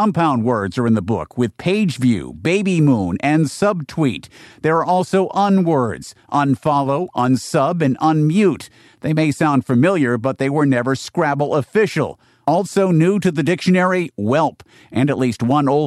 Compound words are in the book with page view, baby moon, and subtweet. There are also unwords, unfollow, unsub, and unmute. They may sound familiar, but they were never Scrabble official. Also new to the dictionary, whelp, and at least one old